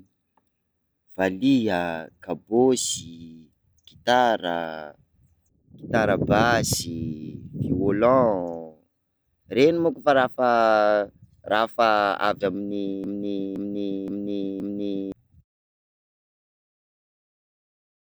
valiha, kabôsy, gitara, gitara basy, violon reny manko ra fa raha afa avy amy